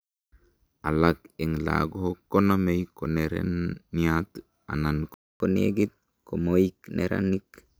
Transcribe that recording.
alak en lagok konomei koneraniat anan konegit komoik neranik